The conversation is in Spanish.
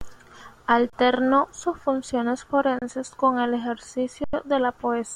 Alternó sus funciones forenses con el ejercicio de la poesía.